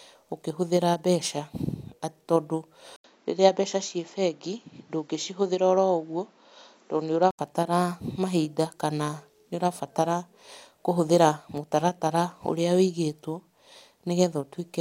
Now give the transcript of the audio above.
ũkĩhũthĩra mbeca atĩ, tondũ rĩrĩa mbeca ciĩ bengi ndũngĩcihũthĩra oroũgwo, tondũ nĩũrabatara mahinda kana nĩũrabatara kũhũthĩra mũtaratara ũrĩa wĩigĩtwo nĩgetha ũtuĩke